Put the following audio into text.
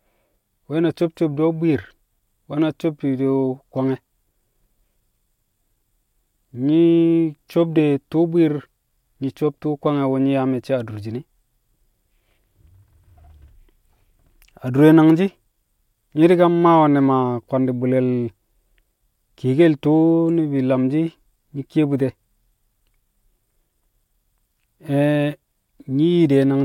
NWe̱ na sob sob de bwi̱i̱r, nwe̱ na sob fiiso Kwange̱. Nyi̱ sob de tṵṵ bwi̱i̱r, nyi̱ sob tṵṵ Kwange̱ wu̱ nyi̱ yaa me̱cce̱ adurshin e̱. Adure nangshi̱, nyi̱ di̱ ka mmaa ne̱m a kwandi̱bu̱le̱l kiyekel tṵṵ ni̱bi̱ lamshi̱ nyi̱ kiye bu̱ti̱ e̱, nyi̱ yi de nangshi̱.